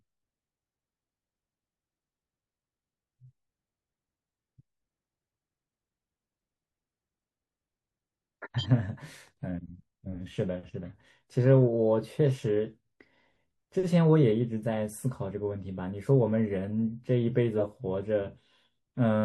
嗯嗯，是的，是的。其实我确实，之前我也一直在思考这个问题吧。你说我们人这一辈子活着，